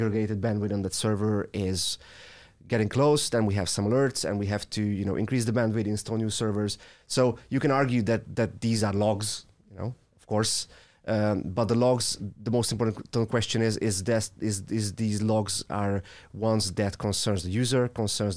aggregated bandwidth on that server is getting close then we have some alerts and we have to you know increase the bandwidth install new servers so you can argue that that these are logs you know of course um, but the logs, the most important question is is is these logs are ones that concerns the user, concerns